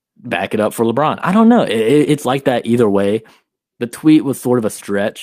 back it up for LeBron. I don't know. It, it, it's like that either way. The tweet was sort of a stretch